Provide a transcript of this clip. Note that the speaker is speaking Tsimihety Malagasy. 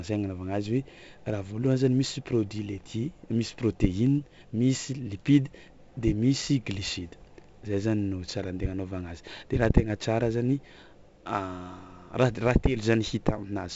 français agnanaovagna azy hoe raha voalohany zany misy produits laitiers, misy prôteina, misy lipida de misy gliosida, zay zany no tsara andeha agnanaovagna azy de raha tegna tsara zany raha t- raha telo zany hita aminazy,